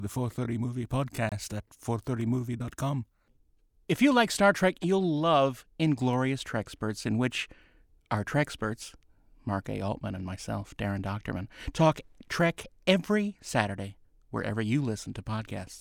the 430 Movie podcast at 430movie.com. If you like Star Trek, you'll love Inglorious Trexperts, in which our Trexperts, Mark A. Altman and myself, Daren Dochterman, talk Trek every Saturday wherever you listen to podcasts.